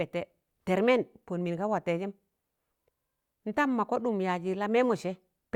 ɓ̣ẹtẹ tẹr mẹn pọn min ga watai jẹm n'dam mọ ga ɗụm yazị la mẹmọ sẹ